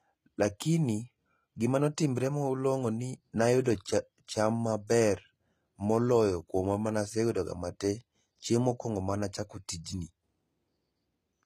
Lakini gima ne otimore malong'o ni nayudo cha cham maber moloyo kuom mane asuyedoga chieng mokuongo mane achako tij ni.